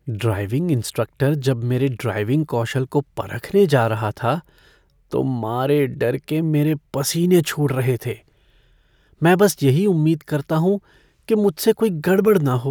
Driving instructor जब मेरे driving कौशल को परखने जा रहा था तो मारे डर के मेरे पसीने छूट रहे थे। मैं बस यही उम्मीद करता हूँ कि मुझसे कोई गड़बड़ न हो।